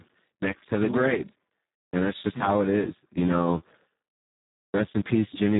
next to the greats, And that's just how it is. You know, rest in peace, Jimmy